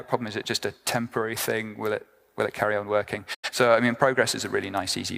problem? Is it just a temporary thing? Will it, will it carry on working? So, I mean, progress is a really nice, easy